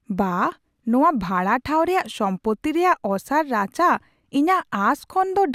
ᱵᱟᱦ, ᱱᱚᱶᱟ ᱵᱷᱟᱲᱟ ᱴᱷᱟᱶ ᱨᱮᱭᱟᱜ ᱥᱚᱢᱯᱚᱛᱛᱤ ᱨᱮᱭᱟᱜ ᱚᱥᱟᱨ ᱨᱟᱪᱟ ᱤᱧᱟᱹᱜ ᱟᱸᱥ ᱠᱷᱚᱱ ᱫᱚ